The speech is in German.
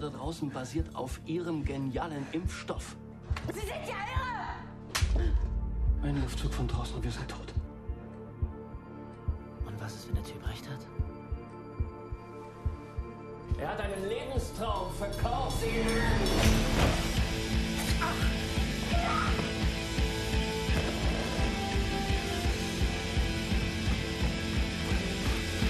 da draußen basiert auf ihrem genialen Impfstoff. Sie sind ja irre! Ein Luftzug von draußen und wir sind tot. Und was ist, wenn der Typ recht hat? Er hat einen Lebenstraum Verkauf verkauft.